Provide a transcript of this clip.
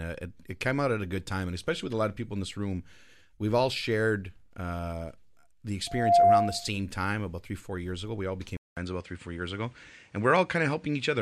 uh, it, it came out at a good time, and especially with a lot of people in this room, we've all shared. Uh, the experience around the same time, about three, four years ago. We all became friends about three, four years ago. And we're all kind of helping each other